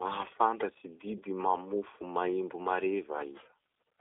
Mahafantatsy biby mamofo maimbo mare va iha?